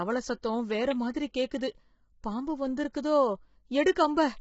தவள சத்தம் வேற மாதிரி கேக்குது, பாம்பு வந்திருக்குதோ, எடு கம்ப.